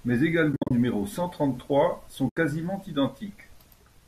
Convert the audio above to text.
mais également numéro cent trente-trois sont quasiment identiques.